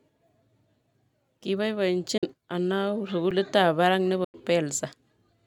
Kiboibochin Anao sukulitap barak nebo Belsa